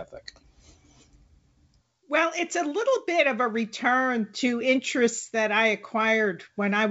ethic? Well, it's a little bit of a return to interests that I acquired when I